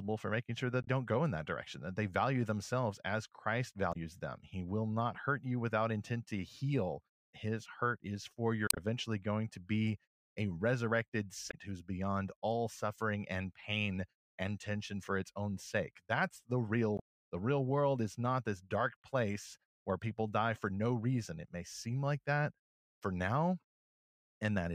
for making sure that don't go in that direction, that they value themselves as Christ values them. He will not hurt you without intent to heal. His hurt is for your eventually going to be a resurrected saint who's beyond all suffering and pain and tension for its own sake. That's the real The real world is not this dark place where people die for no reason. It may seem like that for now, and that